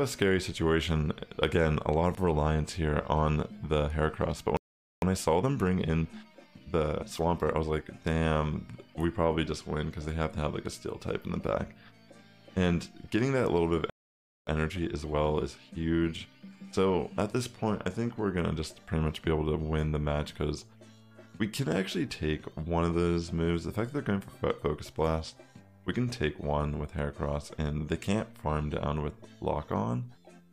a scary situation. Again, a lot of reliance here on the Heracross, but when I saw them bring in the Swampert, I was like, damn, we probably just win because they have to have like a steel type in the back. And getting that little bit of energy as well is huge. So at this point, I think we're going to just pretty much be able to win the match because we can actually take one of those moves. The fact that they're going for Focus Blast, we can take one with Heracross and they can't farm down with Lock On.